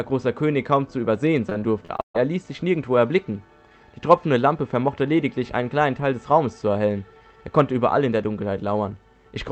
großer König kaum zu übersehen sein durfte, aber er ließ sich nirgendwo erblicken. Die tropfende Lampe vermochte lediglich einen kleinen Teil des Raumes zu erhellen. Er konnte überall in der Dunkelheit lauern. Ich